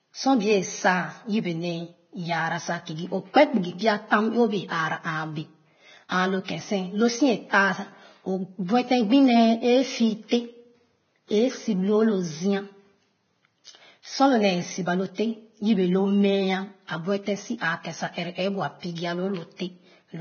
Sor bie saa yebe yaara su kii kii o kpe kpugi pya fam o bee aara aa bee aa lo keb sen loo si etaa bi buefe gbi nee e fii te'h e sip loo lo zia sor lo nee sip ba lo te'h yebe lo mɛɛ a buefem si aaken sa ɛvɛ ɛ apigia loolo teh